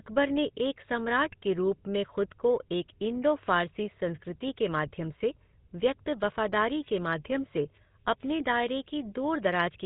अकबर ने एक सम्राट के रूप में खुद को एक इंडो फ़ारसी संस्कृति के माध्यम से व्यक्त वफ़ादारी के माध्यम से अपने दायरे की दूर दराज़ की